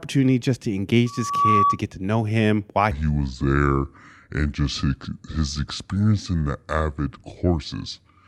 opportunity just to engage this kid, to get to know him, why he was there, and just his, his experience in the Avid courses.